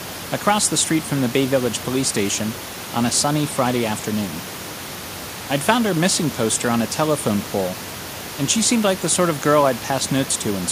across the street from the Bay Village police station on a sunny Friday afternoon. I'd found her missing poster on a telephone pole, and she seemed like the sort of girl I'd pass notes to in